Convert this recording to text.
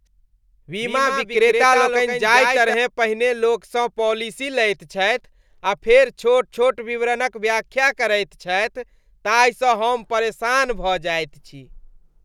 बीमा विक्रेता लोकनि जाहि तरहेँ पहिने लोकसँ पॉलिसी लैत छथि आ फेर छोट छोट विवरणक व्याख्या करैत छथि ताहिसँ हम परेशान भऽ जाइत छी।